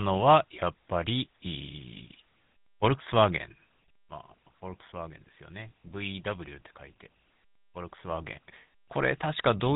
のはやっぱり、いフォルクスワーゲン。まあ、フォルクスワーゲンですよね。VW って書いて、フォルクスワーゲン。これ確かド